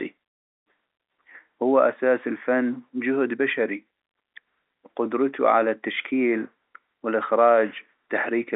، هو أساس الفن جهد بشري وقدرتو على التشكيل والاخراج وتحريك